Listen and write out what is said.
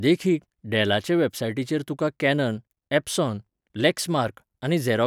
देखीक, डॅलाचे वॅबसायटीचेर तुका कॅनन, एप्सॉन, लॅक्समार्क, आनी झॅरॉक्स